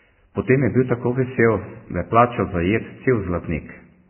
Potem je bil tako vesel, da je plačal za jed cel zlatnik.